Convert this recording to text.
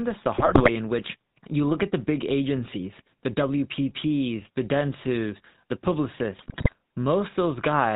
this the hard way in which you look at the big agencies, the WPPs, the Dentsus, the Publicis. most those guys